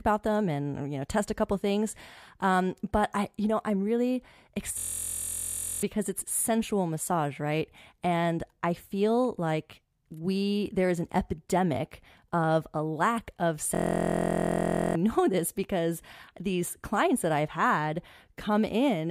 about them and you know test a couple things. Um, but I you know I'm really excited because it's sensual massage, right? And I feel like we there is an epidemic of a lack of know this because these clients that i've had come in